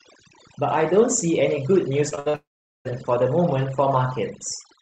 but I don't see any good news on the for the moment for markets